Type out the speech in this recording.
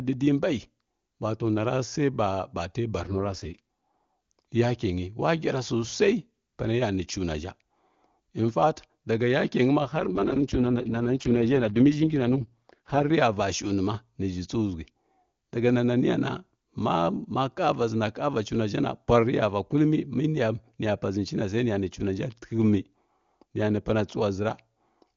dədi mbayi wato na ra səghi ba tə barno ra səghi tə ya kə nyi wa giava sosai panə ya ni cunaʒ a in fats daga yakə nyi ma har ma na nanə cunaʒhə na domi ʒhi ngi nanu har və ya va shəw nə ma nə ʒhi tsəwa ʒəghə daga na nanə ya na mama kava ʒana kava cuna ʒhe pwar rə ya va kulumi mi niya niya ni pana tsəuwa ʒəra